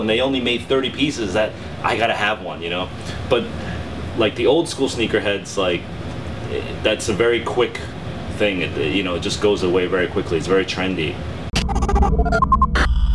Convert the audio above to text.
and they only made 30 pieces. That I gotta have one, you know. But like the old school sneakerheads, like that's a very quick thing. It, you know, it just goes away very quickly. It's very trendy.